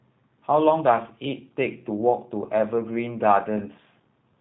how long dose it take to walk to Evergreen Gardens